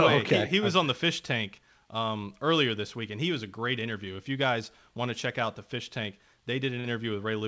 oh, way, okay. he, he, was on the Fish Tank um, earlier this week, and he was a great interview. If you guys want to check out the Fish Tank, they did an interview with Ray